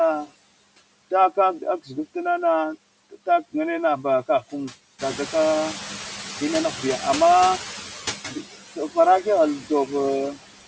taka gizhifta nana takon banka kagh kam dzaka inana ahdiya ama safara kaghel dzovl